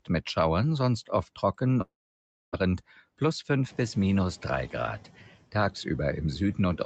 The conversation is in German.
mit Schauern, sonst oft trocken aufklarend, plus 5 bis minus 3 Grad. Tagsüber im Süden und